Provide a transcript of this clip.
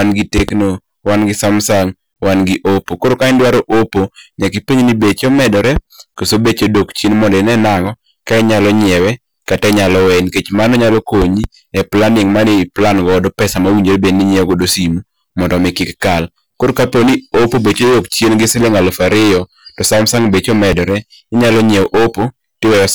gi tecno, wan gi samsung, wa gi oppo. Koro kanidwaro oppo, nyaki ipenj ni beche omedore, koso beche odok chien mondi ine nang'o, ka inyalo nyiewe kata inyalo weye nikech mano nyalo konyi e planning mani i plan godo pesa mowinjore bedni inyiew godo simu mondo mi kik kal. Koro kaponi oppo beche odok chien, gi siling' aluf ariyo, to samsung beche omedore, inyalo nyiew opo tiweyo